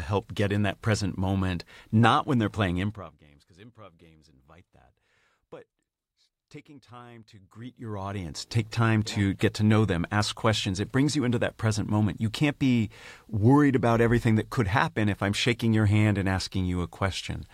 help get in that present moment, not when they're playing improv games because improv games invite that, but taking time to greet your audience, take time to get to know them, ask questions. It brings you into that present moment. You can't be worried about everything that could happen if I'm shaking your hand and asking you a question.